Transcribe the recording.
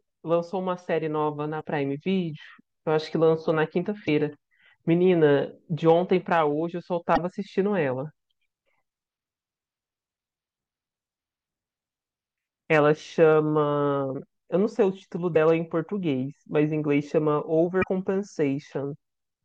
Lançou uma série nova na Prime Video. Eu acho que lançou na quinta-feira. Menina, de ontem pra hoje eu só tava assistindo ela. Ela chama. Eu não sei o título dela em português, mas em inglês chama Overcompensation.